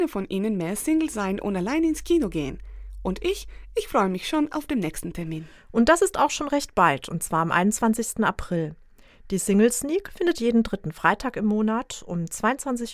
von Ihnen mehr Single sein und allein ins Kino gehen. Und ich, ich freue mich schon auf den nächsten Termin. Und das ist auch schon recht bald, und zwar am 21. April. Die Single Sneak findet jeden dritten Freitag im Monat um 22